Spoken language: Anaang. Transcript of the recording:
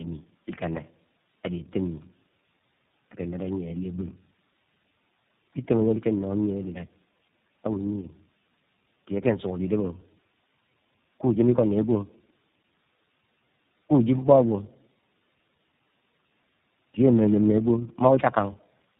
ámi ika̱na̱ ett́é ami ákelódo yien. olí ábo̱d ami item ányé áke anoho miẹn ódé iáḏ anwo̱ yie̱n ntie ke n̄sūka idem o̱ kujem iko nṉe agẃọ” O” kujip n̄kpọ áǵwo̱ tie, ém̱e̱m emem nne agwo, mma uja̱ka̱